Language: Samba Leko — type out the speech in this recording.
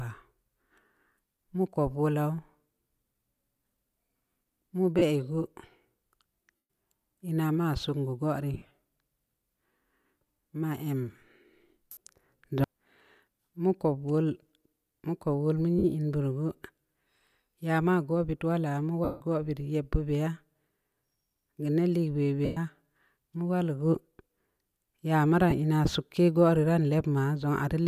muku vulau mubə gue ii na ma sungue gwari ma mmm maku wulmukwal məri ān vurgue ya ma go bə tawala mu go bərə yā bubə ya'a gan na lii bəbə ya u gwa lu gue ya mara ii na ya sūkāa gwa rann ləma ndzun a ru